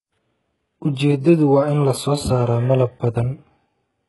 Ujeedadu waa in la soo saaro malab badan